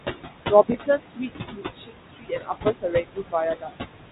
Robinson Suites Kim Cheng Street and Upper Serangoon Viaduct